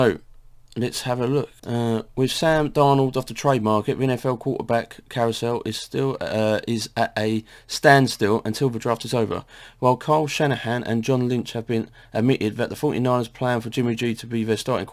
Let's have a look. Uh, with Sam Darnold off the trade market, the NFL quarterback carousel is still uh, is at a standstill until the draft is over. While Carl Shanahan and John Lynch have been admitted that the 49ers plan for Jimmy G to be their starting